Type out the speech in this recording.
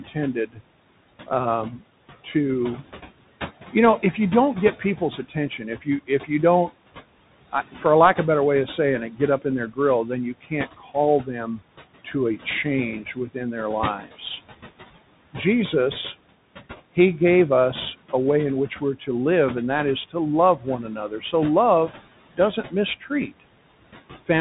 intended um, to, you know, if you don't get people's attention, if you, if you don't, for a lack of a better way of saying it, get up in their grill, then you can't call them to a change within their lives. Jesus, He gave us a way in which we're to live, and that is to love one another. So, love doesn't mistreat family